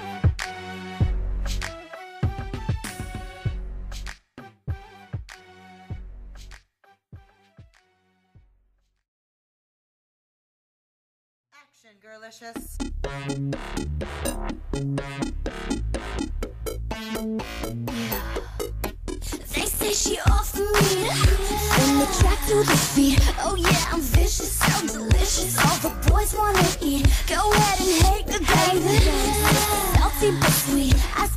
action, girlicious. They say she off the meat. in the track through the feet. Oh yeah, I'm vicious, so delicious. All the boys wanna eat. Go ahead and hate the baby. Salty but